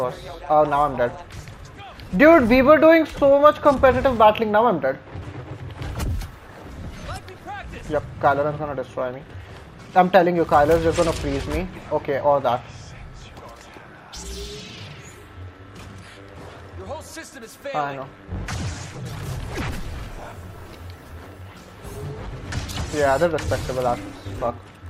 course. Oh, now I'm dead. Dude, we were doing so much competitive battling, now I'm dead. Yep, Kylo Ren's gonna destroy me. I'm telling you, Kylo's just gonna freeze me. Okay, all that. Your whole system is failing. I know. Yeah, they're respectable as fuck.